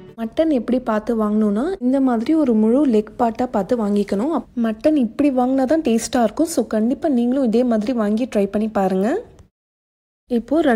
mutton எப்படி பார்த்து வாங்கணுன்னா இந்த மாதிரி ஒரு முழு லெக் பார்ட்டாக பார்த்து வாங்கிக்கணும் மட்டன் இப்படி வாங்கினா தான் டேஸ்ட்டாக இருக்கும் ஸோ கண்டிப்பாக நீங்களும் இதே மாதிரி வாங்கி ட்ரை பண்ணி பாருங்கள் இப்போது